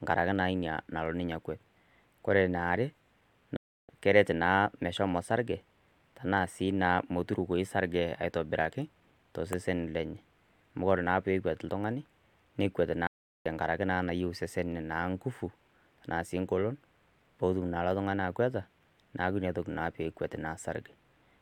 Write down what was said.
enkarake ina naa nalo ninye akwet. Ore ene are, keret naa meshomo osarge, tanaa sii naa meturukoyyu osarge aitobiraki, tosesen lenye, amu ore naa pee ekwet oltung'ani, nekwet naa tenkaraki naa nayiou naa osesen naa inguvu, anaasii eng'olon, pee etumoki ele tung'ani akweta, neaku ina toki naa peekwet naa osrage.